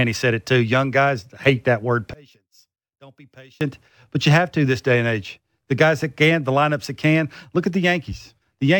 Manny said it too. Young guys hate that word patience. Don't be patient, but you have to this day and age. The guys that can, the lineups that can, look at the Yankees. The